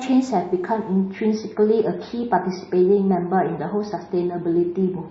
chains have become intrinsically a key participating member in the whole sustainability